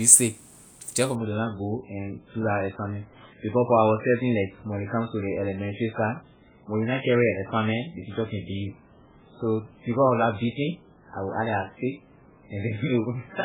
sick just for me to na go and do la assignment because for our setting like when it comes to the elementary side when you not carry your assignment ley teacher can beat you so because of la beating I will act like I sick and then